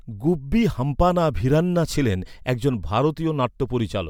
গুব্বি হাম্পান্না ভিরান্না ছিলেন একজন ভারতীয় নাট্য পরিচালক